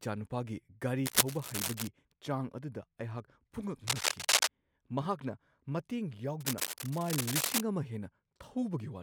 ꯏꯆꯥꯅꯨꯄꯥꯒꯤ ꯒꯥꯔꯤ ꯊꯧꯕ ꯍꯩꯕꯒꯤ ꯆꯥꯡ ꯑꯗꯨꯗ ꯑꯩꯍꯥꯛ ꯄꯨꯡꯉꯛ-ꯉꯛꯈꯤ ꯫ ꯃꯍꯥꯛꯅ ꯃꯇꯦꯡ ꯌꯥꯎꯗꯅ ꯃꯥꯏꯜ ꯱꯰꯰꯰ ꯍꯦꯟꯅ ꯊꯧꯕꯒꯤ